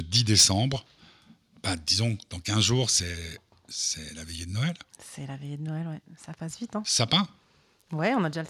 10 décembre. Bah, disons, dans 15 jours, c'est, c'est la veillée de Noël. C'est la veillée de Noël, ouais. Ça passe vite. Hein. Sapin Ouais, on a déjà le